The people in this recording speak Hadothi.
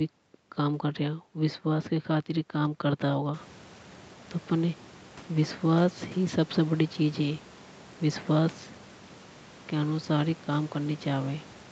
भी काम कर रिया विश्वास के खातिर ही काम करता होगा। तो विश्वास ही सबसे बड़ी चीज हे विश्वास के अनुसार ही काम करनी चावे।